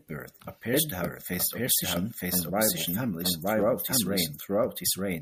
Eadberht appears to have faced opposition from rival families throughout his reign.